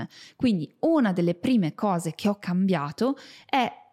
Quindi una delle prime cose che ho cambiato è